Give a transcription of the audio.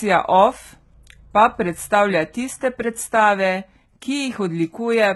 off pa predstavlja tiste predstave, ki jih odlikuje